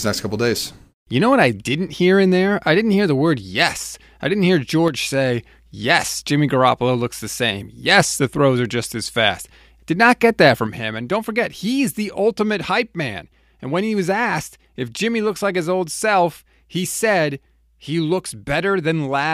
next couple days. You know what I didn't hear in there? I didn't hear the word yes. I didn't hear George say yes. Jimmy Garoppolo looks the same. Yes, the throws are just as fast. Did not get that from him. And don't forget, he's the ultimate hype man. And when he was asked if Jimmy looks like his old self, he said, he looks better than last